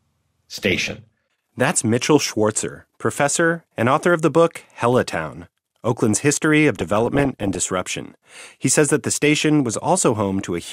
station. That's Mitchell Schwarzer, professor and author of the book Hella Town Oakland's History of Development and Disruption. He says that the station was also home to a